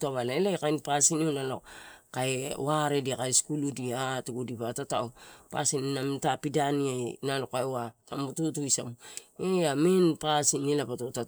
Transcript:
tusamu elae kain pasiniu kae waredia, kae skuluidia atugu dipa tatao pasin namini ita pidaniai nalo kaua tamu tutusamu ea mein pasin ea pato